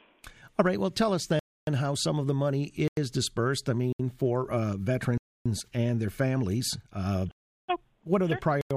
All right. Well, tell us then how some of the money is dispersed. I mean, for uh, veterans and their families. Uh, oh, what are sure. the